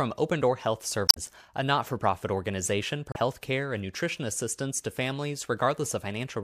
from Open Door Health Services, a not for profit organization health care and nutrition assistance to families regardless of financial